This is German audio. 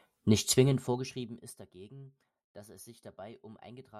Nicht zwingend vorgeschrieben ist dagegen, dass es sich dabei um eingetragene